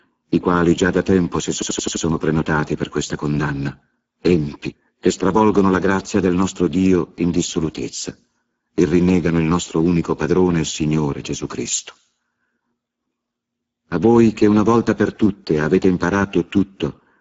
i quali già da tempo si sono prenotati per questa condanna, empi che stravolgono la grazia del nostro Dio in dissolutezza e rinnegano il nostro unico padrone e Signore Gesù Cristo. A voi che una volta per tutte avete imparato tutto,